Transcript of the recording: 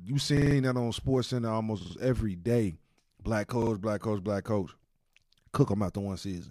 you seen that on Sports Center almost every day. Black coach, black coach, black coach. Cook them out the one season.